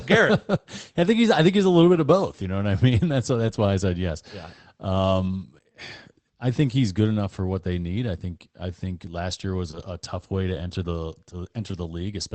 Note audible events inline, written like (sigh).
(laughs) Garrett. I think he's. I think he's a little bit of both. You know what I mean? (laughs) That's that's why I said yes. Yeah. Um, I think he's good enough for what they need. I think. I think last year was a, a tough way to enter the to enter the league,